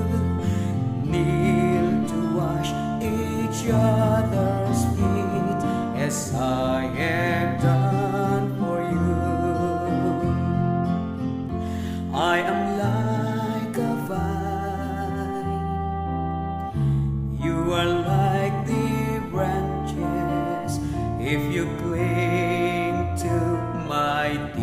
By